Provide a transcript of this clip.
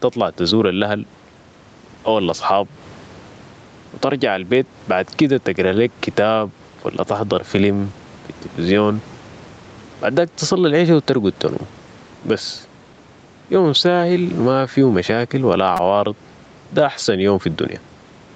تطلع تزور الاهل او الاصحاب و ترجع البيت بعد كدة تقرا ليك كتاب ولا تحضر فلم في التلفزيون بعداك تصلي العشاء و ترقد تنوم بس. يوم ساهل مافيو مشاكل ولا عوارض ده احسن يوم في الدنيا